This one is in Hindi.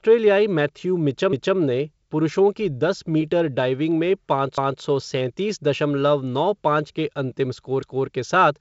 ऑस्ट्रेलियाई मैथ्यू मिचम ने पुरुषों की दस मीटर डाइविंग में पाँच सौ सैंतीस दशमलव नौ पाँच के अंतिम स्कोर के साथ